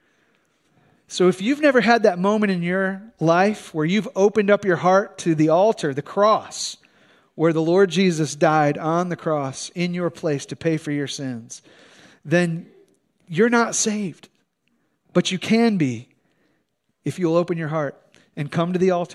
So if you've never had that moment in your life where you've opened up your heart to the altar, the cross, where the Lord Jesus died on the cross in your place to pay for your sins, then you're not saved, but you can be if you'll open your heart and come to the altar